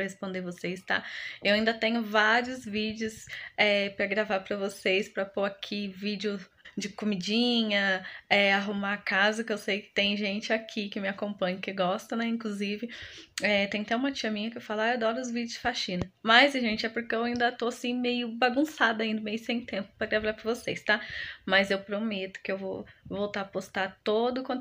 responder vocês, tá? Eu ainda tenho vários vídeos é, eh, para gravar para vocês, para pôr aqui vídeo de comidinha, é, arrumar a casa, que eu sei que tem gente aqui que me acompanha, que gosta, né? Inclusive, é, tem até uma tia minha que fala, ah, eu adoro os vídeos de faxina. Mas, gente, é porque eu ainda tô assim, meio bagunçada ainda, meio sem tempo pra gravar pra vocês, tá? Mas eu prometo que eu vou voltar a postar todo o